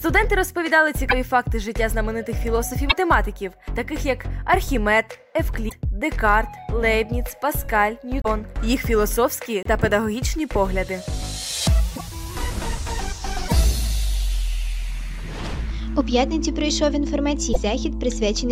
Студенти розповідали цікаві факти життя знаменитих філософів-математиків, таких як Архімед, Евкліт, Декарт, Лейбніц, Паскаль, Ньютон, їх філософські та педагогічні погляди. У п'ятницю пройшов інформаційний захід, присвячений